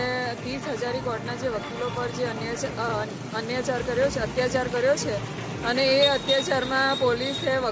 ત્રીસ હજારી કોર્ટના જે વકીલો પર જે અન્યાચાર કર્યો છે અત્યાચાર કર્યો છે અને એ અત્યાચારમાં પોલીસે